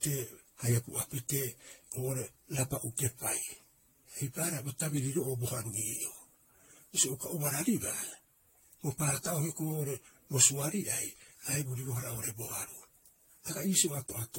pitee haia pu'a pitee oo'ore rapa'u kepai. Eipaareha bo tabiriro'oo bo haru ii'oo. Bisio uka ubararibaa, bo paata'oo hioko'i oo'ore bo suari'ai, a eburibohara oo'ore bo haru' Aga iisio ato'atoeea.